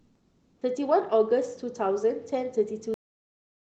thirty one August two thousand ten thirty two